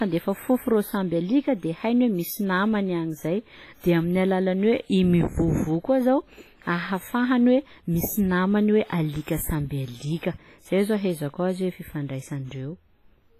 mifandefa fofo reo samby alika de hainy hoe misy namany agny izay, de amin'ny alalan'ny hoe i mivovò koa zao ahafahany hoe misy namany hoe alika samby alika, zay zao ahaizako azy hoe fifandraisandreo.